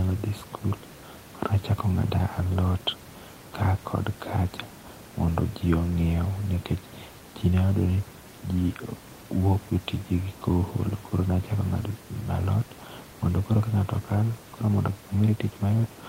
dhi sikul. Koro achako ng'ado alot, ka kod kacha mondo ji ong'iew nikech ji neyudo ni ji wuok e tijegi kool. Koro nachako ng'ado alot, mondo koro ka ng'ato kalo, koro mondo mi omire tich mayot,